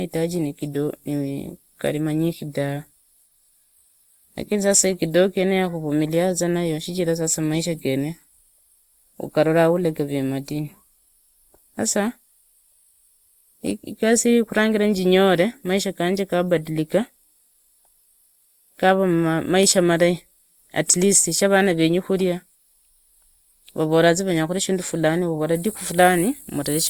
amahitaji ni kidogo, gari monyinye dave. Lakini sasa igasi kidogo eyo niyo yakuvumiliaza nayo shijira sasa amaisha gene uganjira uhula gave madinyu. Sasa igasi iye kutarijira nyinyore maisha ganje gabadilika, gava maisha marahi, atleast shavana venyi kuria, vavuraza venya kuria kindu fulani, uvavola lidiku fulani mlalya